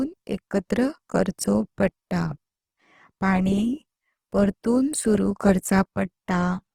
एकत्र करचो पडता। पानी परतुं सुरु करचा पडता